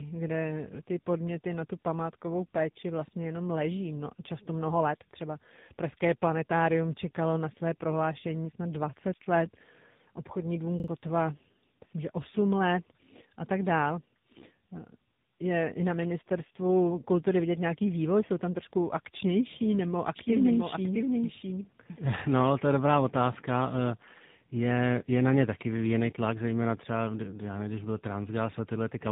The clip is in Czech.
kde ty podměty na tu památkovou péči vlastně jenom leží. No, často mnoho let, třeba Pražské planetárium čekalo na své prohlášení snad 20 let, obchodní dům Kotva myslím, že 8 let a tak dál. Eh, je i na ministerstvu kultury vidět nějaký vývoj? Jsou tam trošku akčnější nebo aktivnější? No, to je dobrá otázka. Eh, je, je na ně taky vyvíjený tlak, zejména třeba, já ne, když byl Transgas a tyhle ty